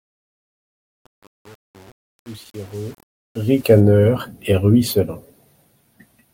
Ils se retrouvaient boiteux, poussiéreux, ricaneurs et ruisselants.